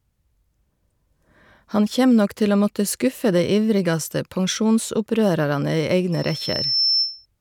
Han kjem nok til å måtte skuffe dei ivrigaste pensjonsopprørarane i eigne rekkjer.